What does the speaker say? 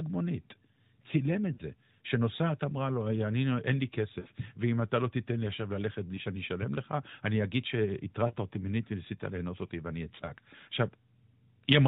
מונית. צילם את זה, שנוסעת אמרה לו, אני, אין לי כסף, ואם אתה לא תיתן לי עכשיו ללכת בלי שאני אשלם לך, אני אגיד שהתרעת אותי מינית וניסית לאנוס אותי ואני אצעק. עכשיו, היא